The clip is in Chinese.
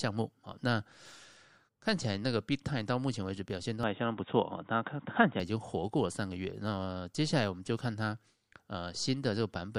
项目好，那看起来那个 BitTime 到目前为止表现都还相当不错啊，它看看起来已经活过三个月。那接下来我们就看它呃新的这个版